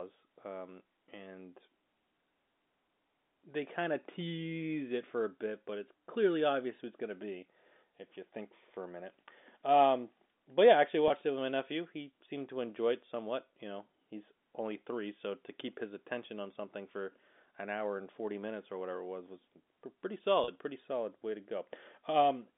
um, and they kind of tease it for a bit, but it's clearly obvious who it's going to be if you think for a minute. Um, but yeah, I actually watched it with my nephew. He seemed to enjoy it somewhat. You know, he's only three, so to keep his attention on something for an hour and 40 minutes or whatever it was was pretty solid pretty solid way to go um,